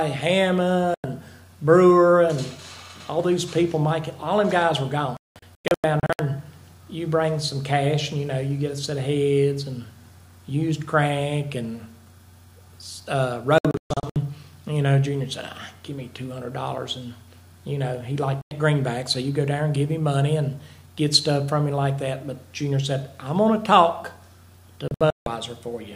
hammering Brewer and all these people, Mike, all them guys were gone. Go down there and you bring some cash and, you know, you get a set of heads and used crank and uh, road or something. You know, Junior said, ah, give me $200. And, you know, he liked that greenback. So you go down and give him money and get stuff from him like that. But Junior said, I'm going to talk to Budweiser for you.